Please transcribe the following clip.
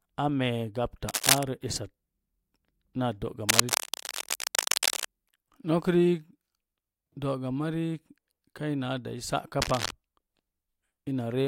a mee gapta ara esat naa do'gamarit nok riik do'gamari kai na dayi sa'kapa ina ree